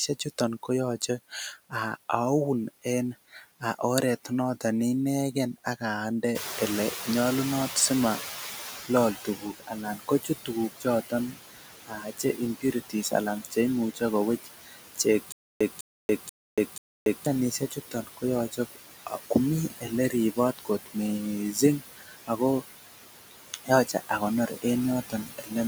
chuton koyoche aun en oret noton ne inegen ak ande ele nyolunot simalol tuuguk anan kochut tuguk choton che impurities anan che imuche koweche chekyuk kalanishek chuton koyoche komi ele ribot kot misii! Ago yoche akonor en yootn ele